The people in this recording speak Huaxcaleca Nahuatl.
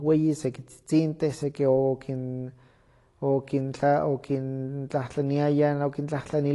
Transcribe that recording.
wehweyi, seki tzitzintih, seki okin- okintla- okintlahtlaniayah n- okintlahtlaniliayah